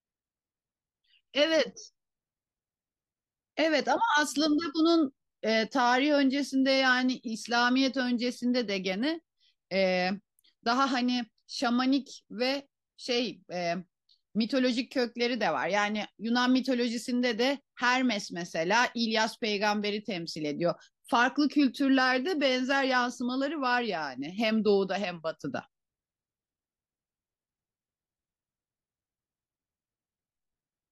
Evet Evet ama aslında bunun e, tarih öncesinde yani İslamiyet öncesinde de gene e, daha hani şamanik ve şey e, mitolojik kökleri de var. Yani Yunan mitolojisinde de Hermes mesela İlyas peygamberi temsil ediyor. Farklı kültürlerde benzer yansımaları var yani hem doğuda hem batıda.